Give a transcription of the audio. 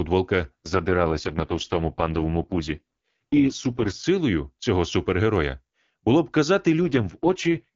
Футболка задиралася б на товстому пандовому пузі, і суперсилою цього супергероя було б казати людям в очі